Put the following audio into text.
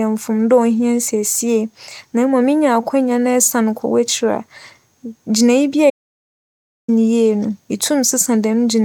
mfomdo a ohia nsiesie na mbom enya akwanya na esan kͻ w'ekyir a, gyinae bi a no yie no, itum sesa no